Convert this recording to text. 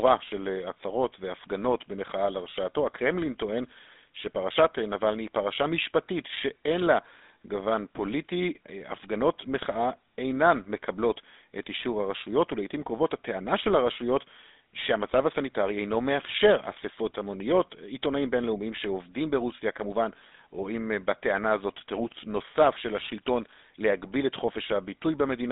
של אה, הצהרות והפגנות במחאה על הרשעתו. הקרמלין טוען שפרשת אה, נבלני היא פרשה משפטית שאין לה גוון פוליטי. הפגנות מחאה אינן מקבלות את אישור הרשויות, ולעיתים קרובות הטענה של הרשויות שהמצב הסניטרי אינו מאפשר אספות המוניות. עיתונאים בינלאומיים שעובדים ברוסיה כמובן רואים אה, בטענה הזאת תירוץ נוסף של השלטון להגביל את חופש הביטוי במדינה.